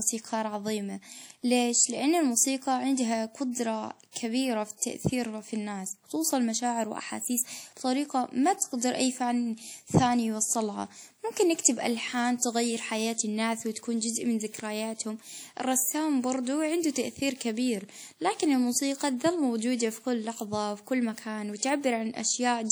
لوحة ممكن نرسمها أن تكون تحكي